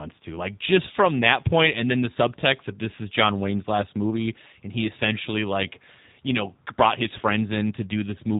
wants to. Like just from that point and then the subtext that this is John Wayne's last movie and he essentially like you know brought his friends in to do this movie